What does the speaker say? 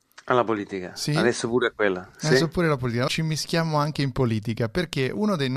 alla politica, sì? adesso pure quella. Adesso sì? pure la politica, ci mischiamo anche in politica perché uno dei